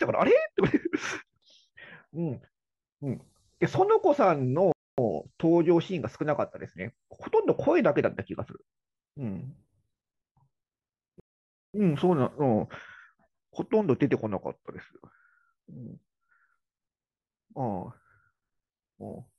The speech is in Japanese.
たかな、あれとかうん、うん。で、園子さんの登場シーンが少なかったですね。ほとんど声だけだった気がする。うん。うん、そうな、うん。ほとんど出てこなかったです。うん。ああ、うん